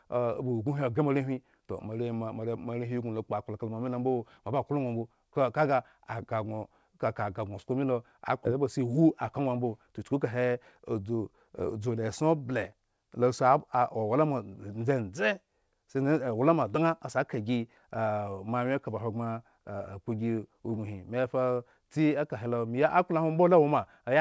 ubin ni oghre moarehwin, toh moare moarehwin gŋola kpoakpl kamo ami lo mbo mo aba klo ŋwo mbo toh kamo ami lo mbo moaba klo ŋwo mbo toh aga agah gŋo kaka agah gŋo sko milo atakplo lo ba siwu si ka ŋwo ambo to chuku kahe udzu dzula ble losi si own ama dzendze si nz owlama dŋa asi aka gi moa ah moawyen kaba hogbren akpo gi ubin hi me fa tsi ekahelo me yi akpla hwon mbo lawo woma ya